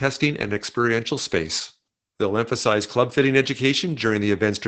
testing and experiential space. They'll emphasize club fitting education during the event's